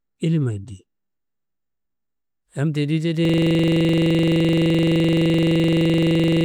ilimayi di. Yam tendi tediye